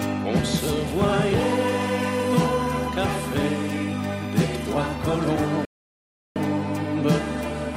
On se voyait au café.